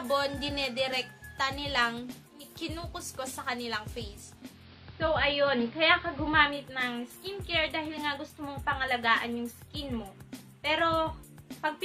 sabon dinedirekta nilang kinukuskos sa kanilang face. So ayun, kaya ka gumamit ng skincare dahil nga gusto mong pangalagaan yung skin mo. Pero pag